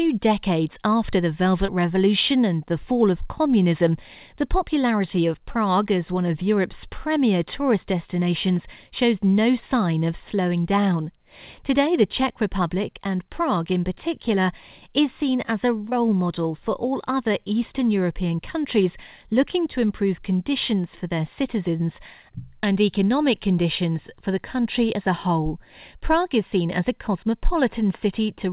decades after the Velvet Revolution and the fall of communism, the popularity of Prague as one of Europe's premier tourist destinations shows no sign of slowing down. Today, the Czech Republic, and Prague in particular, is seen as a role model for all other Eastern European countries looking to improve conditions for their citizens and economic conditions for the country as a whole, Prague is seen as a cosmopolitan city to